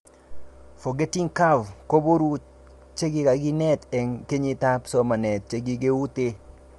Forgeting Curve koboru chekakinet eng kenyitab somanet chekiutee